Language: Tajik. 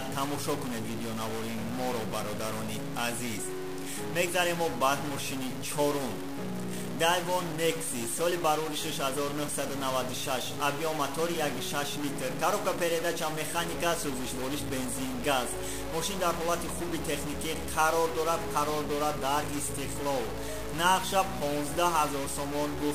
تماشا کنید ویدیو نواری ما را برادرانی عزیز میگذریم و بعد ماشینی چارون дайвон некси соли барори 6996 абиомотори 16 литр карока передача механика сӯзишвориш бензин газ мошин дар ҳолати хуби техникӣ қарор дорад қарор дорад дар истиқлол нақша 15000 сомон